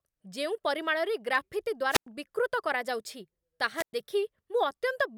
ଯେଉଁ ପରିମାଣରେ ଗ୍ରାଫିତି ଦ୍ୱାରା ବିକୃତ କରାଯାଉଛି, ତାହା ଦେଖି ମୁଁ ଅତ୍ୟନ୍ତ